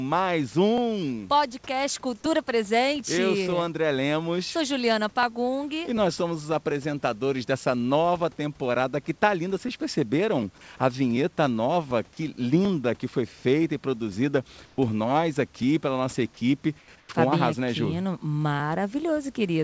mais um podcast Cultura Presente. Eu sou André Lemos. Sou Juliana Pagung. E nós somos os apresentadores dessa nova temporada que tá linda. Vocês perceberam a vinheta nova, que linda que foi feita e produzida por nós aqui, pela nossa equipe. Ficou Fabinho um arraso, né, Ju? Maravilhoso, querida.